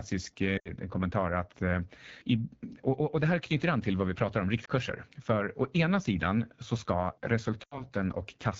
klassisk eh, kommentar. Att, eh, i, och, och, det här knyter an till vad vi pratar om, riktkurser. För å ena sidan så ska resultaten och